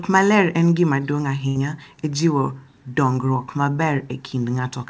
maler en gima duong’ ahinya e jiwo dongruok maber e kind ng’ato